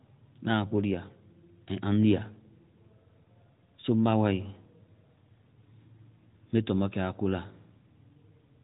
na ko lia and aŋ lia. so ŋ ba, me tɔmbɔkɛ a ko la.